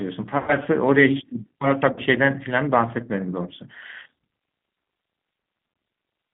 alıyorsun. Parası oraya hiç parasal şeyden filan bahsetmedim doğrusu.